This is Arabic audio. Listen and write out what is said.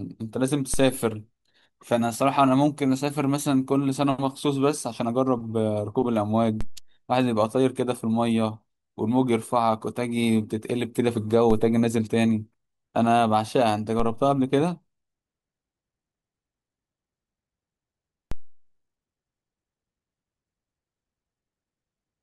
انت لازم تسافر فانا صراحه انا ممكن اسافر مثلا كل سنه مخصوص بس عشان اجرب آه، ركوب الامواج واحد يبقى طاير كده في الميه والموج يرفعك وتجي بتتقلب كده في الجو وتجي نازل تاني انا بعشقها انت جربتها قبل كده